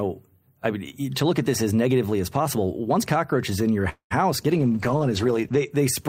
know, I mean, to look at this as negatively as possible. Once cockroach is in your house, getting him gone is really they they spread